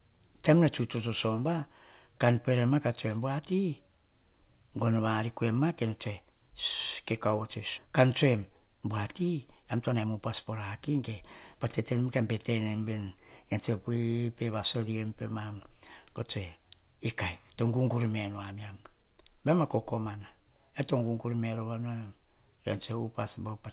taim tsene tsutsuts o soba, kan pere ma ka tsoe, bua ti, gono variko emma, ke kaovo tsoe en, si kan tsoe em, buati, ean to naim upas po raki ge? Pat tenem ka bete nem veni, ken ne tsoe, pe vasori em pemam. Ko tsoe, mukai, to gugur menu a miam. Baim a kokomana, ene to guguru menu amiam. Kene tsoe upas bauvu, pat